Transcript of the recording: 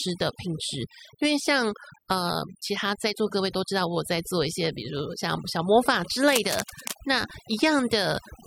的品质，因为像呃，其他在座各位都知道，我在做一些比如像小魔法之类的那一样的